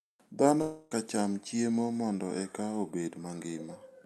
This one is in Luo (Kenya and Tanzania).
Dhano nyaka cham chiemo mondo eka obed mangima.